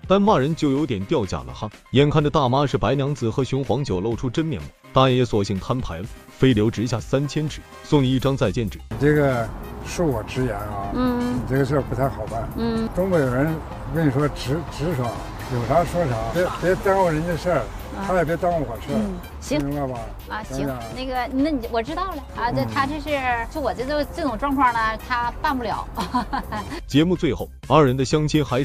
但骂人就有点掉价了哈。眼看着大妈是白娘子和雄黄酒露出真面目，大爷索性摊牌了：飞流直下三千尺，送你一张再见纸。你这个恕我直言啊，嗯，你这个事儿不太好办，嗯，东北人跟你说直直爽。有啥说啥，别别耽误人家事儿，他也别耽误我事儿。行明白吧？啊，行。那个，那你我知道了啊。这他这是就我这这这种状况呢，他办不了。节目最后，二人的相亲还